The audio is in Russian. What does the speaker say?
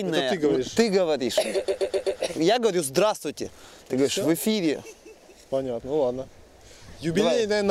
Это ты говоришь. Ты говоришь. Я говорю здравствуйте. Ты говоришь Все? в эфире. Понятно, ну ладно. Юбилейная Давай.